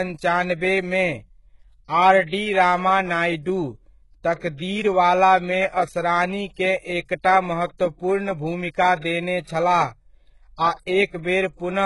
पन्चानबेमे, आर.डी.रामानायडू 'तकदीरवाला'मे असरानीकेँ एकटा महत्वपूर्ण भूमिका देने छलाह आ एकबेर पुनः